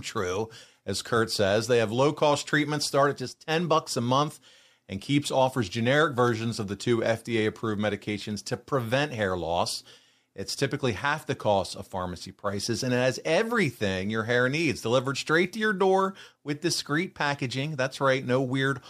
true. As Kurt says, they have low cost treatments start at just 10 bucks a month and Keeps offers generic versions of the two FDA approved medications to prevent hair loss. It's typically half the cost of pharmacy prices and it has everything your hair needs delivered straight to your door with discreet packaging. That's right, no weird